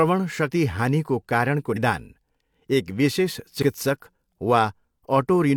श्रवणशक्ति हानिको कारणको निदान एक विशेषज्ञ चिकित्सक वा